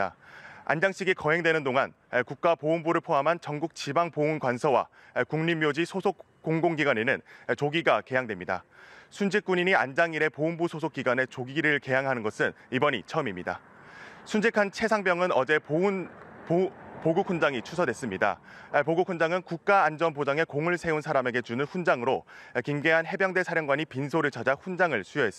안장식이 거행되는 동안 국가보훈부를 포함한 전국 지방보훈관서와 국립묘지 소속 공공기관에는 조기가 개항됩니다 순직 군인이 안장일에 보훈부 소속 기관에 조기를 개항하는 것은 이번이 처음입니다. 순직한 최상병은 어제 보훈 보, 보국 훈장이 추서됐습니다. 보국 훈장은 국가안전보장에 공을 세운 사람에게 주는 훈장으로 김계한 해병대 사령관이 빈소를 찾아 훈장을 수여했습니다.